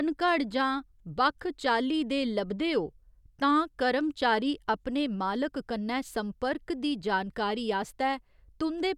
अनघड़ जां बक्ख चाल्ली दे लभदे ओ तां कर्मचारी अपने मालक कन्नै संपर्क दी जानकारी आस्तै तुं'दे